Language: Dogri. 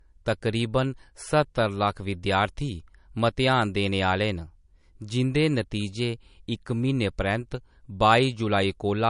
तकरीबन स्हत्तर लक्ख विद्यार्थी मतेहान देने आह्‌‌‌ले न, जिंʼदे नतीजे इक म्हीने परैंत्त बाई जुलाई कोला